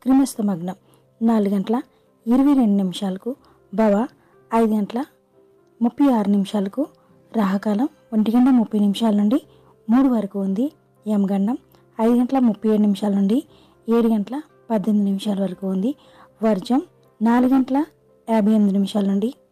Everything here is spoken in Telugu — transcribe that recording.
క్రిమస్తమగ్నం నాలుగు గంటల ఇరవై రెండు నిమిషాలకు భవ ఐదు గంటల ముప్పై ఆరు నిమిషాలకు రాహకాలం ఒంటి గంట ముప్పై నిమిషాల నుండి మూడు వరకు ఉంది యమగండం ఐదు గంటల ముప్పై ఏడు నిమిషాల నుండి ఏడు గంటల పద్దెనిమిది నిమిషాల వరకు ఉంది వర్జం నాలుగు గంటల యాభై ఎనిమిది నిమిషాల నుండి